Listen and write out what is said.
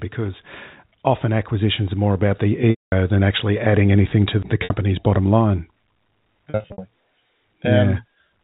because often acquisitions are more about the ego than actually adding anything to the company's bottom line. Definitely. And yeah